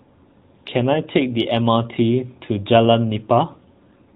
can I take the M R T to Jalan Nipah